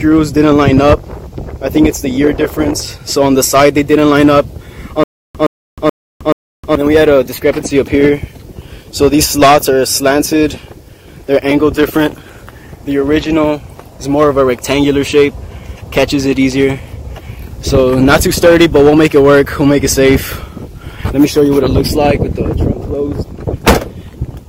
screws didn't line up. I think it's the year difference. So on the side they didn't line up. On then we had a discrepancy up here. So these slots are slanted. They're angled different. The original is more of a rectangular shape. Catches it easier. So not too sturdy, but we'll make it work. We'll make it safe. Let me show you what it looks like with the